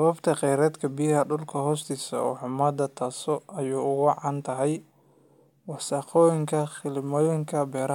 Sababta kheyraadka biyaha dhulka hoostiisa oo xumaada taasoo ay ugu wacan tahay wasakhowga kiimikooyinka beeraha.